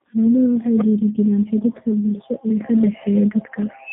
Xooluhu waxay dhiirigeliyaan xidhiidhka bulsho ee ka dhexeeya dadka.